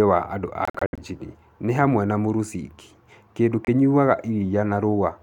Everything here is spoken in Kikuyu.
cia andũ a Kalenjin nĩ hamwe na muruciki, kĩndũ kĩnyuuaga iria na rũũa,